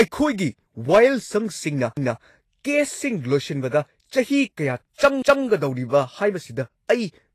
ꯑꯩꯈꯣꯏꯒꯤ ꯋꯥꯌꯦꯜꯁꯪꯁꯤꯡꯅ ꯀꯦꯁꯁꯤꯡ ꯂꯣꯏꯁꯤꯟꯕꯗ ꯆꯍꯤ ꯀꯌꯥ ꯆꯪꯒꯗꯧꯔꯤꯕ ꯍꯥꯏꯕꯁꯤꯗ ꯑꯩ